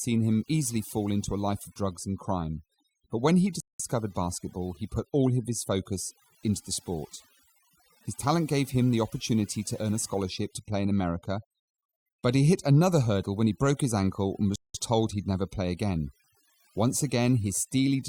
seen him easily fall into a life of drugs and crime, but when he discovered basketball, he put all of his focus into the sport. His talent gave him the opportunity to earn a scholarship to play in America, but he hit another hurdle when he broke his ankle and was told he'd never play again. Once again, his steely